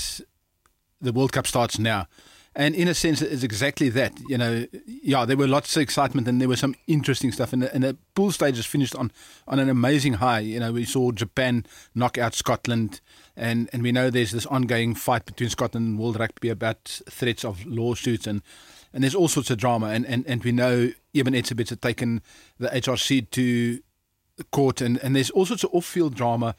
the World Cup starts now. And in a sense, it's exactly that. You know, yeah, there were lots of excitement and there was some interesting stuff. And the, and the pool stage has finished on, on an amazing high. You know, we saw Japan knock out Scotland. And, and we know there's this ongoing fight between Scotland and World Rugby about threats of lawsuits. And, and there's all sorts of drama. And, and, and we know Eben Etzebeth had taken the HRC to court, and, and there's all sorts of off field drama